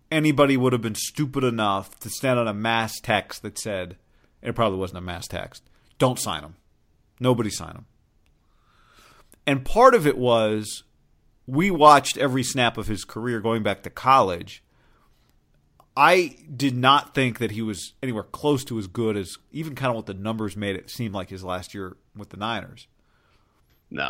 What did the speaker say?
anybody would have been stupid enough to stand on a mass text that said it probably wasn't a mass text. Don't sign them. Nobody sign them. And part of it was we watched every snap of his career going back to college. I did not think that he was anywhere close to as good as even kind of what the numbers made it seem like his last year with the Niners. No